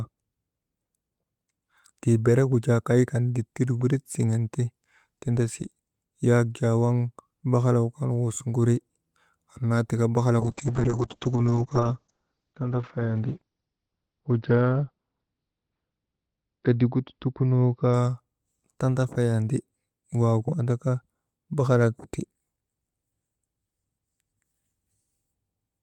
ti tindasi yaak jaa waŋ bakhalagu kan wusuguri, annaa tika bakhalagu ti beregu ti tukunoo kaa tanadafayandi, wajaa edigu ti tukunoo kaa tandaafayandi, waagu andaka bakhalaguti.